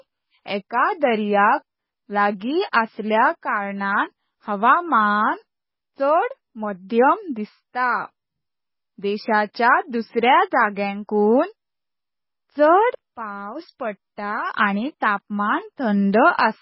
एका दर्याक लागी असल्या कारणां हावामान चड मध्यम दिसता। देशाच्या दुसऱ्या जायकुंण चड पावस पडता आनी तापमान थंड असता।